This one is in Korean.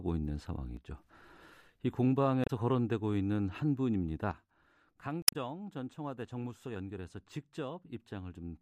있는 상황이죠. 이 공방에서 거론되고 있는 한 분입니다. 강기정 전 청와대 정무수석 연결해서 직접 입장을 좀